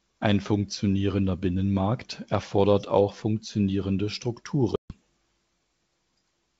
Ein funktionierender Binnenmarkt erfordert auch funktionierende Strukturen.